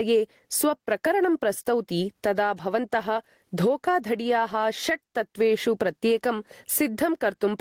स्वप्रकरणं प्रस्तौति तदा भवन्तः धोखाधड़ीयाः षट् तत्त्वेषु प्रत्येकं सिद्धं कर्तुं